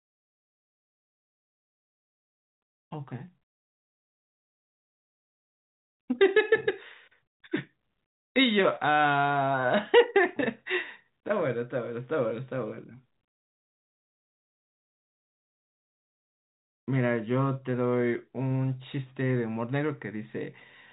Ok. Y yo, ah... Está bueno, está bueno, está bueno, está bueno. Mira, yo te doy un chiste de humor negro que dice...